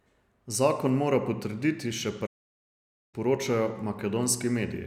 Zakon mora potrditi še poročajo makedonski mediji.